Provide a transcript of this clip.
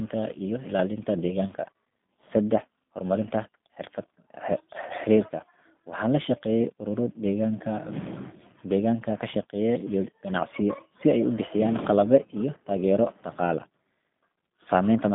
shadenta iyo ilaalinta deeganka, sedex hor marinta xiirka, waxaan la shaqeeye aruuro, deeganka kashaqeeya iyo ganacsiyo si aay ubixiyaan qalabyo iyo taagero daqaale, sameenta